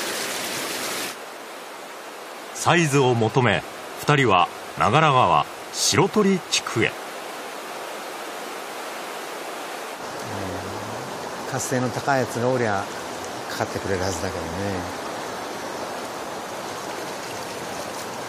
すサイズを求め2人は長良川白鳥地区へ活性の高いやつがおりゃかかってくれるはずだけどね